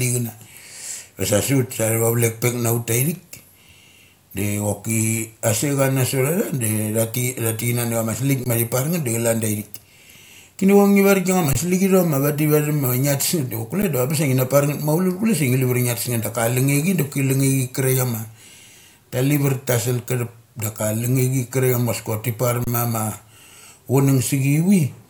chana vasa su ut matha vavlek rek naut taithik, de chok a secna nasot atha da tha ti, thatik kanana chama salik mathi par ngeth da calanda ithik. Kini chok ngi var gia nga salik ithong ma vadi vathum ma ngia tesngeth do chok kule da bes ngi na parneth maulul. Kule da ngia lavar ngia tes ngeth daka langnge chi, doki langnge chi karai kama ta lavar ta sal karthup dak langngechi karik mas koki ti parmama chunang sachi ivi